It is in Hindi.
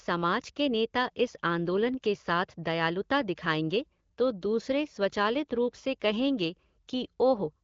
समाज के नेता इस आंदोलन के साथ दयालुता दिखाएंगे तो दूसरे स्वचालित रूप से कहेंगे कि ओह